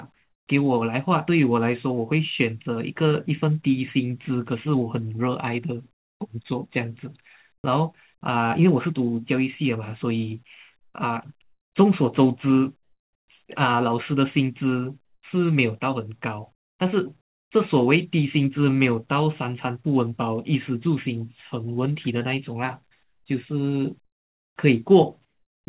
给我来话，对于我来说，我会选择一个一份低薪资，可是我很热爱的。手这样子。然后啊、因为我是读教育系的嘛，所以啊、众所周知啊、老师的薪资是没有到很高，但是这所谓低薪资没有到三餐不温饱、衣食住行成问题的那一种啦。就是可以过，